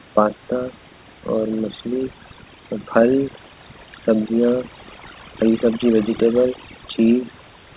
पास्ता, मछली, फल अउ सब्जी।